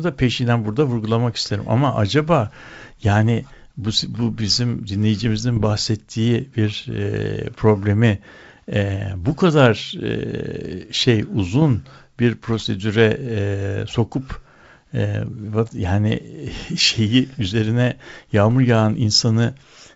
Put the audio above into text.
da peşinden burada vurgulamak isterim. Ama acaba yani bu, bu bizim dinleyicimizin bahsettiği bir e, problemi e, bu kadar e, şey uzun bir prosedüre e, sokup e, yani şeyi üzerine yağmur yağan insanı